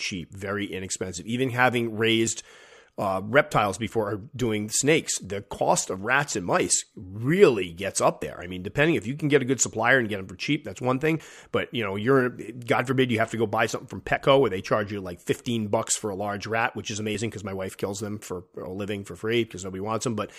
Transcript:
cheap, very inexpensive. Even having raised uh, reptiles before doing snakes, the cost of rats and mice really gets up there. I mean, depending if you can get a good supplier and get them for cheap, that's one thing. But you know, you're God forbid you have to go buy something from Petco where they charge you like 15 bucks for a large rat, which is amazing because my wife kills them for a living for free because nobody wants them. But